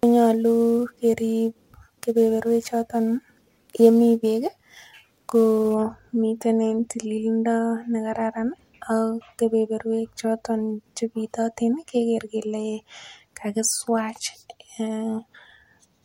ko nyolu keriib kebeberwechoton yemi beek ii, komiten en tililindo nekararan ak kebeberwek choton chebitotin keger kele kakiswach,